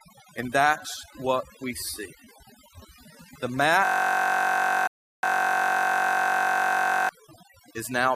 And that's what we see. The mat is now